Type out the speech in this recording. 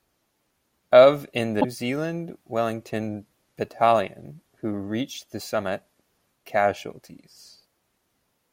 Of in the Zealand Wellington Battalion who reached the summit, casualties.